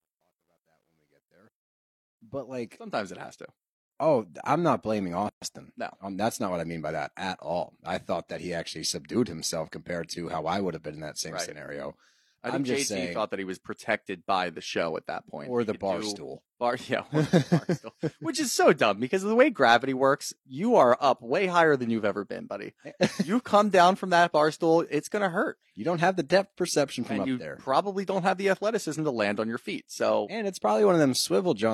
we'll talk about that when we get there. But like, sometimes it has to. Oh, I'm not blaming Austen. No, um, that's not what I mean by that at all. I thought that he actually subdued himself compared to how I would have been in that same right. scenario. I think am JT just saying, thought that he was protected by the show at that point, or he the bar do, stool, bar, yeah, which is so dumb because of the way gravity works. You are up way higher than you've ever been, buddy. Eh, eh. you come down from that bar stool, it's gonna hurt. You don't have the depth perception from and up there. Probably don't have the athleticism to land on your feet. So, and it's probably one of them swivel